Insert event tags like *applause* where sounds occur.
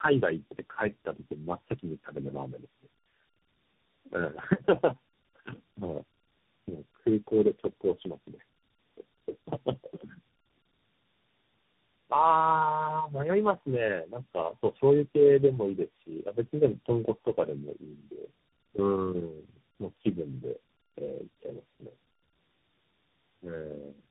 海外行って帰った時、真っ先に食べるのラーメンですね。ええ *laughs* はいもう空港で直行しますね。ああ、迷いますね。なんか、そう、醤油系でもいいですし、あ、別にでも豚骨とかでもいいんで。うん。もう気分で、えー、いっちゃいますね。えー、